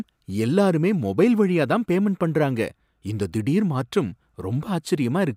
எல்லாருமே மொபைல் வழியா தான் பேமண்ட் பண்றாங்க, இந்த திடீர் மாற்றம் ரொம்ப ஆச்சரியமா